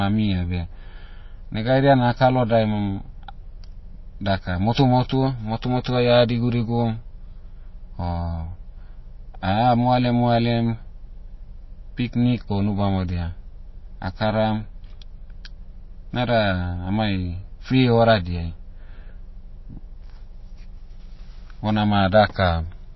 ma mia beh, nega haidia na a'kalo daemum, daka motumotu. Motumotu'ai ah digudigu, o, ah moalemoalem, picnic o unu bamodia, akaram. Na da, amai, free horadiai. Bona ma daka,